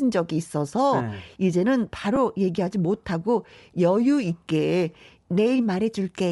적이 있어서 네. 이제는 바로 얘기하지 못하고 여유 있게 내일 말해줄게요